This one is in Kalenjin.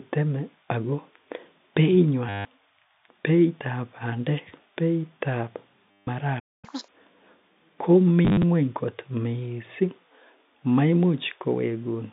neiteme ako beinywan, beitab bandek, beitab marakwek komi nguny kot mising, maimuch kowekun